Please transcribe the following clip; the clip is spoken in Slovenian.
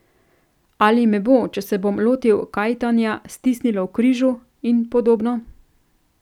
Ali me bo, če se bom lotil kajtanja, stisnilo v križu, in podobno.